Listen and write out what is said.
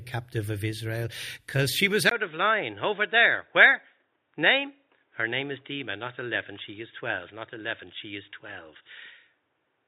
captive of Israel, because she was out of line. Over there. Where? Name? Her name is Dima, not 11. She is 12. Not 11. She is 12.